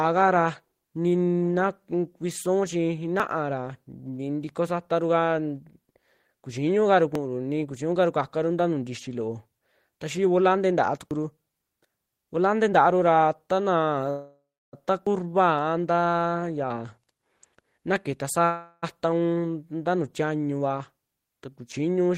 ra ni'na kuison chi inaara ntikoo sataruka, kuchiñukaru kuuru, ni kuchiñukaru kakaru nta nu'u ntichiloo, taa yi'i volante ntaa tukuru, volante ntaaru ra ta naa, ta curva a taa yaa naa ketaa saataun ntaa nu'u tiaañua ta kuchiñuu